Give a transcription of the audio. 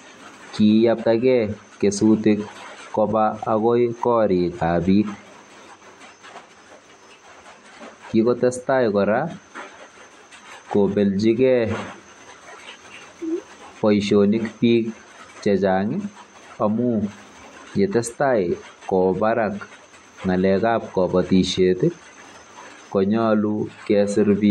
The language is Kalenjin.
kiyaktagei kesutuk agoi koriik ab biik, kikotestai kora kobeljigen boisionik biik chechang' amun kiesetai kowendi barak ng'alek ab kobotisiet ii kony'olu kesir biik